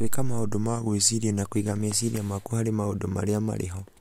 Gwĩka maũndũ ma gwĩciria na kũiga meciria maku harĩ maũndũ marĩa marĩ ho